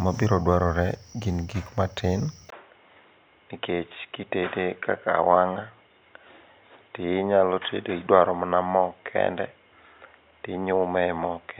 mabirodwarore gin gik matin, nikech kitede kaka awang'a tidwaro mana mo kende, tinyume e mo